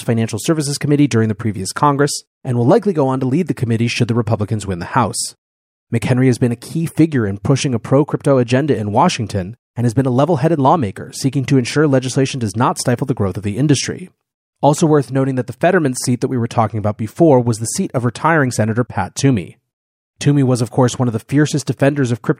Financial Services Committee during the previous Congress and will likely go on to lead the committee should the Republicans win the House. McHenry has been a key figure in pushing a pro crypto agenda in Washington and has been a level headed lawmaker seeking to ensure legislation does not stifle the growth of the industry. Also worth noting that the Fetterman seat that we were talking about before was the seat of retiring Senator Pat Toomey. Toomey was, of course, one of the fiercest defenders of crypto